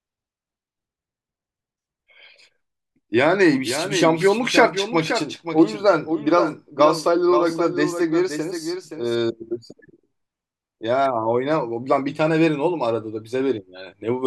Yani hiçbir şampiyonluk şart çıkmak için. O yüzden biraz Galatasaraylı olarak biraz destek verirseniz e, ya oyna lan bir tane verin oğlum arada da bize verin yani. Ne bu